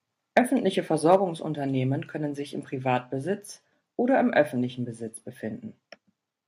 Öffentliche Versorgungsunternehmen können sich im Privatbesitz oder im öffentlichen Besitz befinden.